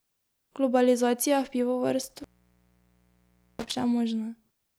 Globalizacija v pivovarstvu možno.